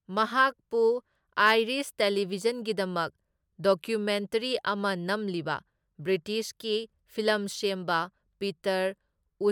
ꯃꯍꯥꯛꯄꯨ ꯑꯥꯏꯔꯤꯁ ꯇꯦꯂꯤꯚꯤꯖꯟꯒꯤꯗꯃꯛ ꯗꯣꯀ꯭ꯌꯨꯃꯦꯟꯇꯔꯤ ꯑꯃ ꯅꯝꯂꯤꯕ ꯕ꯭ꯔꯤꯇꯤꯁꯀꯤ ꯐꯤꯜꯂꯝ ꯁꯦꯝꯕ ꯄꯤꯇꯔ